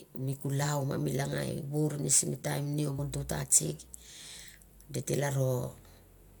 kulau ma mi langai vor ni sim taim ni ngtu tatsik di te laro